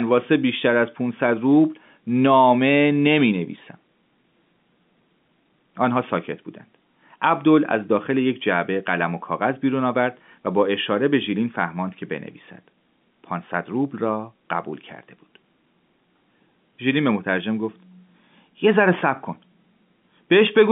واسه بیشتر از 500 روبل نامه نمی نویسم آنها ساکت بودند عبدل از داخل یک جعبه قلم و کاغذ بیرون آورد و با اشاره به ژیلین فهماند که بنویسد 500 روبل را قبول کرده بود ژیلین به مترجم گفت یه ذره صبر کن بهش بگو